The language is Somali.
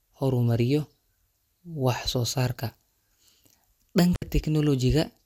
hormariyo iyo wax sosarka danka tecnolojiga